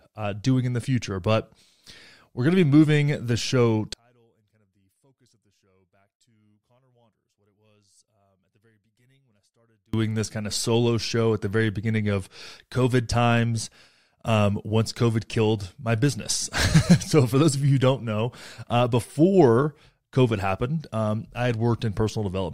uh, doing in the future. But we're going to be moving the show title and kind of the focus of the show back to Conner Wanders, what it was um, at the very beginning when I started doing this kind of solo show at the very beginning of COVID times. Um, once COVID killed my business. so, for those of you who don't know, uh, before COVID happened, um, I had worked in personal development